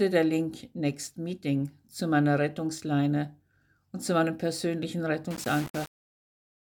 der Link Next Meeting zu meiner Rettungsleine und zu meinem persönlichen Rettungsanker